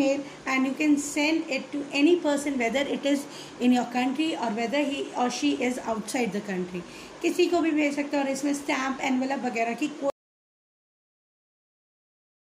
mail and you can send it to any person whether it is in your country or whether he or she is outside the country किसी को भी भेज सकते हो और इसमें स्टैम्प एनवलप वगैरह की कोई